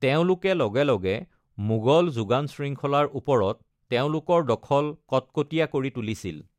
তেওঁলোকে লগে লগে মোগল যোগান শৃংখলাৰ ওপৰত তেওঁলোকৰ দখল কটকটীয়া কৰি তুলিছিল।